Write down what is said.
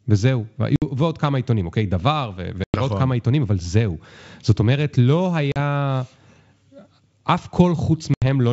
וזהו. והיו, ועוד כמה עיתונים, אוקיי? דבר, ו, נכון. ועוד כמה עיתונים, אבל זהו. זאת אומרת, לא היה... אף קול חוץ מהם לא